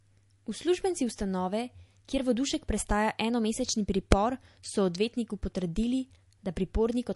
Uslužbenci ustanove, kjer Vodušek prestaja enomesečni pripor, so odvetniku potrdili, da pripornik